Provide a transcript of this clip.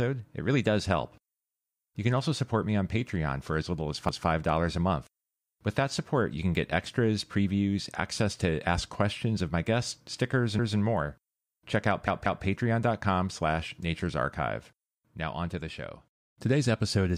It really does help. You can also support me on Patreon for as little as $5 a month. With that support, you can get extras, previews, access to ask questions of my guests, stickers, and more. Check out patreon.com slash nature's archive. Now on to the show. Today's episode is